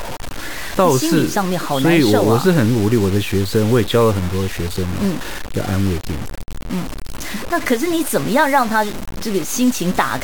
到心理上面好难受啊。所以我是很鼓励我的学生，我也教了很多学生哦，要安慰病人。那可是你怎么样让他这个心情打